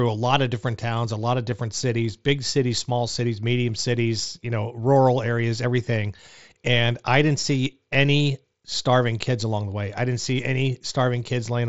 a lot of different towns, a lot of different cities, big cities, small cities, medium cities, you know, rural areas, everything. And I didn't see any starving kids along the way. I didn't see any starving kids laying